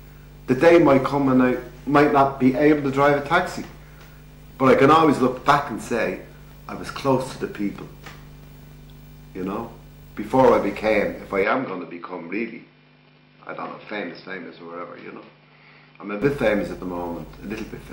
The day might come and I might not be able to drive a taxi. But I can always look back and say, I was close to the people. You know? Before I became, if I am going to become really, I don't know, famous, famous or whatever, you know? I'm a bit famous at the moment, a little bit